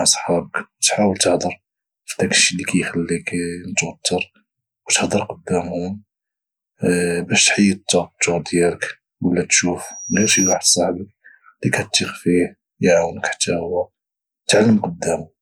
صحابك وتحاول تهدر فداكشي اللي كيخليك توتر او تهدر قدامهم باش تحيد التوتر ديالك ولى تشوف غير شي واحد صاحبك اللي كتيق فيه يقدر يعاونك تعلم قدامو